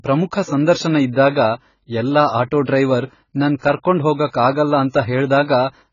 ಪ್ರಮುಖ ಸಂದರ್ಶನ ಇದ್ದಾಗ ಎಲ್ಲ ಆಟೋ ಡ್ರೈವರ್ ನನ್ ಕರ್ಕೊಂಡ್ ಹೋಗಕ್ ಆಗಲ್ಲ ಅಂತ ಹೇಳ್ದಾಗ